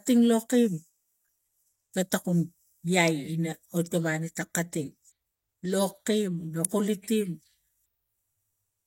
kating lo kim ga tokum iai